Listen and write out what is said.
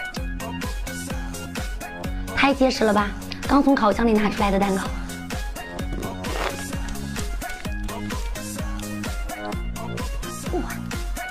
太结实了吧！刚从烤箱里拿出来的蛋糕。